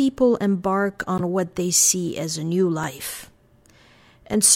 people embark on what they see as a new life. And so,